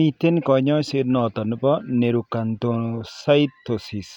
Mamiten kanyaiset noton nebo neuroacanthocytosis.